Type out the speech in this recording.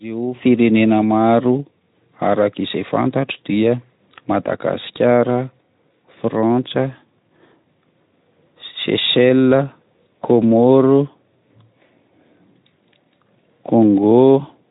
Ireo firenena maro arak'izay fantantro dia: Madagasikara, Frantsa, Syechelles ,Comore, Congo.